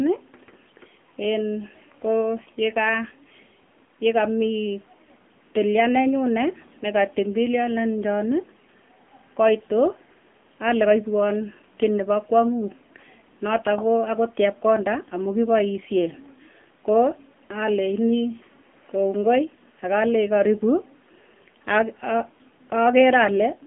en ko yekaa yekamii tilya nenyune nekatembeleananjoni koitu ale kaipwon kii nepo kwang'uut, notok koo akot chepkonda amuu kipoisyen. Ko aleini kongoi akalei karipu ak aker alee,